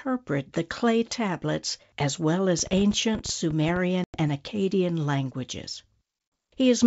interpret the clay tablets as well as ancient Sumerian and Akkadian languages. He is